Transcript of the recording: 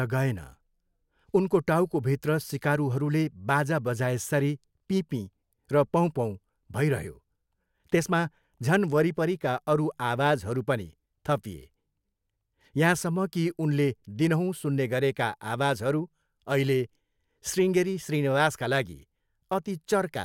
गएन। उनको टाउकोभित्र सिकारुहरूले बाजा बजाएसरी पिँपीँ र पोँपोँ भइरह्यो। त्यसमा झन वरिपरिका अरू आवाजहरू पनि थपिए। यहाँसम्म कि उनले दिनहुँ सुन्ने गरेका आवाजहरू अहिले शृङगेरी श्रीनिवासका लागि अति चर्का